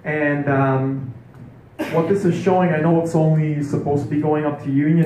And um, what this is showing, I know it's only supposed to be going up to Unionville